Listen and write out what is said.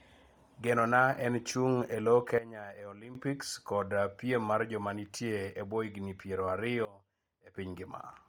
Geno na en chung' ee loo Kenya ee Olympics kod piem mar joma nitien ebwo higni piero ariyo piny mangima